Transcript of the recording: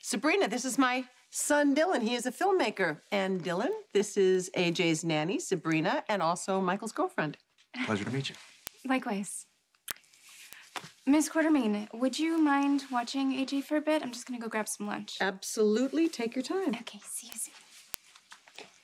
Sabrina, this is my son, Dillon. He is a filmmaker. And Dillon, this is AJ's nanny, Sabrina, and also Michael's girlfriend. Pleasure to meet you. Likewise. Miss Quartermaine, would you mind watching AJ for a bit? I'm just gonna go grab some lunch. Absolutely. Take your time. Okay, see you